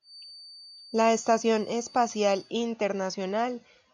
La Estación Espacial Internacional